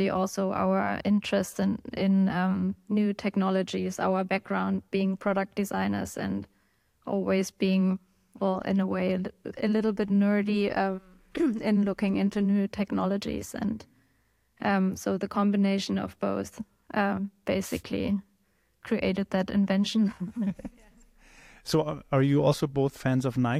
also our interest in, in um, new technologies, our background being product designers and always being, well, in a way, a little bit nerdy um, in looking into new technologies. And um, so the combination of both um, basically created that invention. So, uh, are you also both fans of